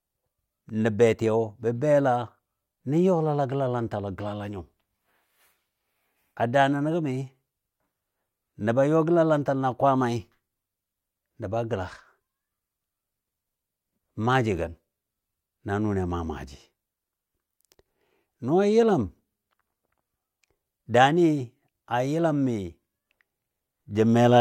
nə betiyo bə bela nən yɔla gəlalantalɔ a gəlala nyo. A daa nənɔ gəmi nəba yɔ gəlalantal na Kwaamai nəba gəla, maaji gən na nʊni a maa maaji. Nʊ a yəlam daani a yəlami jə melalɨ